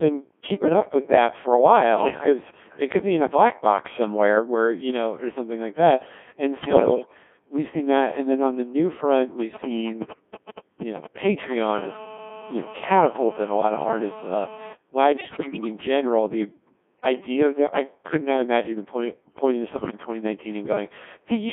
been keeping up with that for a while because yeah. it could be in a black box somewhere where, you know, or something like that. And so we've seen that. And then on the new front, we've seen, you know, Patreon has, you know, catapulted a lot of artists up. Live streaming in general, the idea of, I could not imagine point, pointing to someone in 2019 and going, hey, you